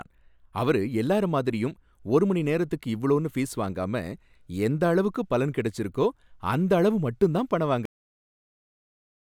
தான், அவரு எல்லார மாதிரியும் ஒரு மணி நேரத்துக்கு இவ்ளோனு ஃபீஸ் வாங்காம எந்த அளவுக்கு பலன் கிடைச்சிருக்கோ அந்த அளவு மட்டும் தான் பணம் வாங்குறாரு, மனுஷன்.